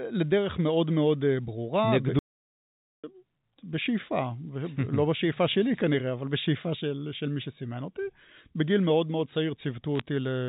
לדרך מאוד מאוד ברורה. לגדולה. בשאיפה, לא בשאיפה שלי כנראה, אבל בשאיפה של, של מי שסימן אותי. בגיל מאוד מאוד צעיר ציוותו אותי ל...